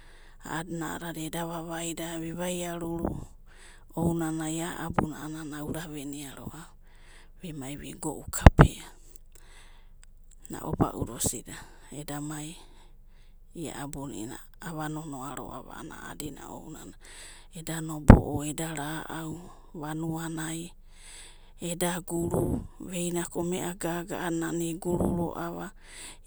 A'adinada eda vavaida, vi'vaia ruru, ounanai a'a abunana aura veniava roava, vi'mai vi go'u. Kapea, aobauda osida, eda mai, ia abuna ava nono roava a'anana a'adina ounanai, eda nobob, eda ra'au vanua nai, eda gum, veina koivea gaga a'anana iguru roava